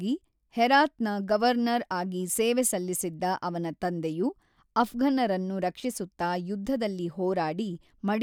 ಹೆರಾತ್‌ನ governor ಆಗಿ ಸೇವೆ ಸಲ್ಲಿಸಿದ್ದ ಅವನ ತಂದೆಯು ಅಫ್ಘನ್ನರನ್ನು ರಕ್ಷಿಸುತ್ತಾ ಯುದ್ಧದಲ್ಲಿ ಹೋರಾಡಿ